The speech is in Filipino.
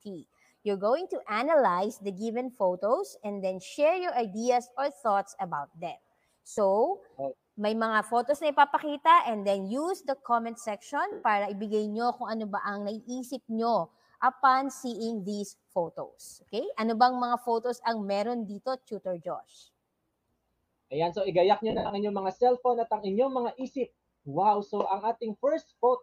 You're going to analyze the given photos and then share your ideas or thoughts about them. So, oh. may mga photos na ipapakita and then use the comment section para ibigay nyo kung ano ba ang naiisip nyo upon seeing these photos. Okay? Ano bang mga photos ang meron dito, Tutor Josh? Ayan, so igayak nyo na ang inyong mga cellphone at ang inyong mga isip. Wow, so ang ating first photo